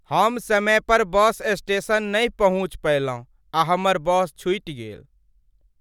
हम समय पर बस स्टेशन नहि पहुँच पयलहुँ आ हमर बस छुटि गेल।